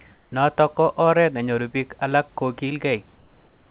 Notok ko oret nenyoru bik ak kokilgei.